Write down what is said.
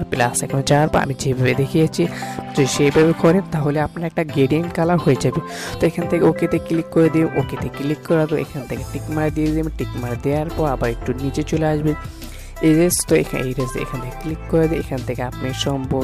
plus এখন যাওয়ার পর আমি যেভাবে দেখিয়েছি যদি সেইভাবে করেন তাহলে আপনার একটা গ্রেডিয়েন্ট কালার হয়ে যাবে তো এখান থেকে ওকেতে ক্লিক করে দিয়ে ওকেতে ক্লিক করা তো এখান থেকে টিক মারা দিয়ে দেবেন টিক মারা দেওয়ার পর আবার একটু নিচে চলে আসবেন এই তো এখানে এই এখানে ক্লিক করে দিই এখান থেকে আপনি সম্ভবত